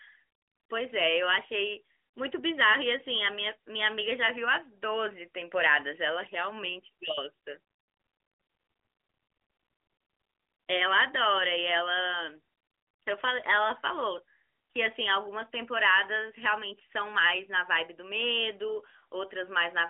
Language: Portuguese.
pois é, eu achei muito bizarro. E assim, a minha, minha amiga já viu as 12 temporadas, ela realmente gosta. Ela adora e ela. Eu falei, ela falou que assim, algumas temporadas realmente são mais na vibe do medo, outras mais na